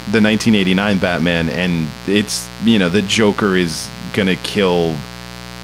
the 1989 batman and it's you know the joker is gonna kill